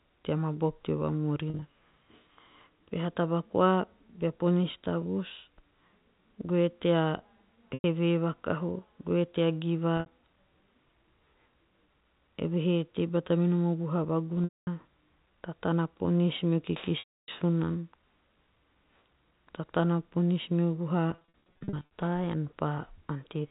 team a buaku teo vamurina. Peha taba koa bea ponis tavus. goe tea,'give up'eve he tei bata minom o vuha vagunana. tatana a ponis mio kikis sunano. tatana ponis mio vuha mataa ean